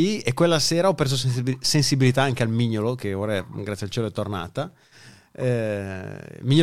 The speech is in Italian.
lì e quella sera ho perso sensibilità anche al mignolo che ora grazie al cielo è tornata. Eh, mignolo